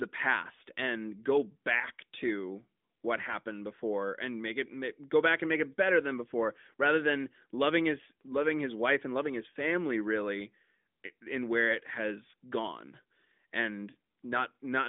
the past and go back to what happened before and make it make, go back and make it better than before rather than loving his loving his wife and loving his family really in where it has gone and not not